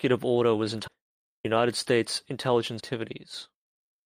order was "United States Intelligence Activities".